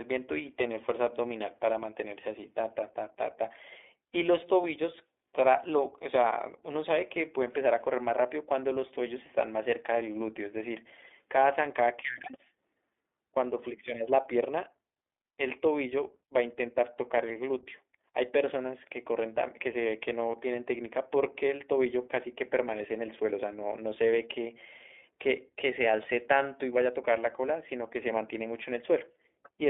el viento y tener fuerza abdominal para mantenerse así, ta, ta, ta, ta, ta. Y los tobillos, tra- lo, o sea, uno sabe que puede empezar a correr más rápido cuando los tobillos están más cerca del glúteo, es decir, cada zancada que hagas, cuando flexionas la pierna, el tobillo va a intentar tocar el glúteo. Hay personas que corren, tam- que se ve que no tienen técnica porque el tobillo casi que permanece en el suelo, o sea, no, no se ve que, que, que se alce tanto y vaya a tocar la cola, sino que se mantiene mucho en el suelo. Y